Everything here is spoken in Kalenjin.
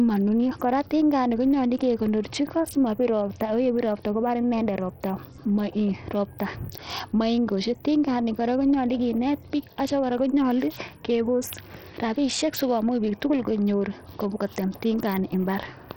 simonunio, kora ting'ani konyolu kekonorchi koo simobir robta ko yebir robta kobar inendet robta moo robta moingoshek, tingani kora konyolu kinet biik akitio kora konyolu kebos rabishek sikomuch biik tukul konyor kotem ting'ani imbar.